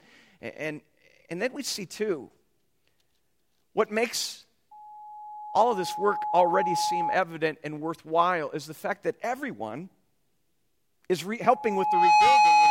and, and then we see, too, what makes all of this work already seem evident and worthwhile is the fact that everyone is re- helping with the rebuilding in